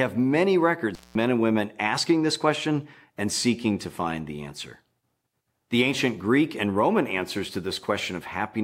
have many records men and women asking this question and seeking to find the answer. The ancient Greek and Roman answers to this question of happiness